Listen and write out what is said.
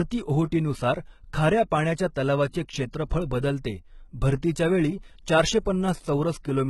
भरती ओहोटीनुसार खाऱ्या पाण्याच्या तलावाचे क्षेत्रफळ बदलते, भरतीच्या वेळी चारशे पन्नास चौरस किलोमीटर